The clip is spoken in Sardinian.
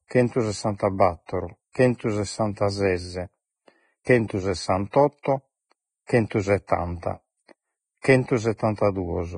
chentusessantabattor chentusessantases chentusessantotto chentusettanta chentusettantaduos